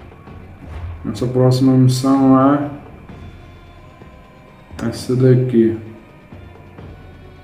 Nossa próxima missão é essa daqui.